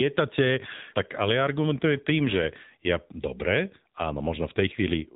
lietate, tak ale ja argumentujem tým, že ja, dobre, áno, možno v tej chvíli